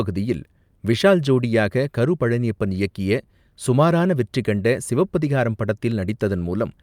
பிற்பகுதியில், விஷால் ஜோடியாக கரு பழனியப்பன் இயக்கிய சுமாரான வெற்றி கண்ட சிவப்பதிகாரம் படத்தில் நடித்ததன் மூலம்